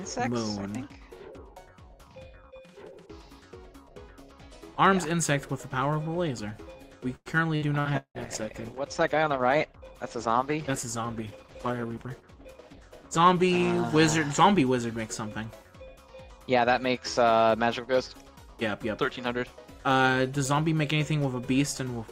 insects, moon. Arms yeah. insect with the power of a laser. We currently do not okay. have an insect. Thing. What's that guy on the right? That's a zombie? That's a zombie. Fire Reaper. Zombie uh, wizard. Zombie wizard makes something. Yeah, that makes uh, magical ghost. Yep, yep. Thirteen hundred. Uh, does zombie make anything with a beast and with